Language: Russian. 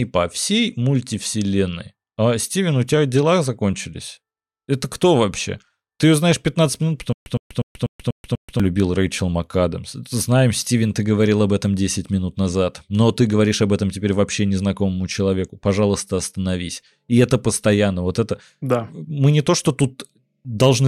по всей мультивселенной. А, Стивен, у тебя дела закончились? Это кто вообще? Ты ее знаешь 15 минут, потом любил Рэйчел МакАдамс. Знаем, Стивен, ты говорил об этом 10 минут назад. Но ты говоришь об этом теперь вообще незнакомому человеку. Пожалуйста, остановись. И это постоянно. Вот это... Да. Мы не то, что тут должны